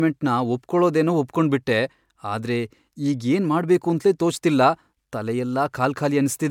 ಅಸೈನ್ಮೆಂಟ್ನ ಒಪ್ಕೊಳೋದೇನೋ ಒಪ್ಕೊಂಡ್ಬಿಟ್ಟೆ, ಆದ್ರೆ ಈಗ್ ಏನ್ ಮಾಡ್ಬೇಕೂಂತ್ಲೇ ತೋಚ್ತಿಲ್ಲ, ತಲೆಯೆಲ್ಲ ಖಾಲ್ಖಾಲಿ ಅನ್ಸ್ತಿದೆ.